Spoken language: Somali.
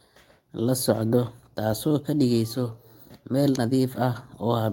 la socda, taasoo ka dhigaysa meel nadiif ah oo